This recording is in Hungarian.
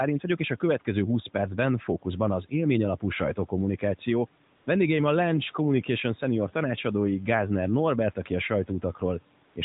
Bálint vagyok, és a következő 20 percben fókuszban az élmény alapú sajtókommunikáció. Vendégeim a Lunch Communication Senior tanácsadói Gázner Norbert, aki a sajtótakról és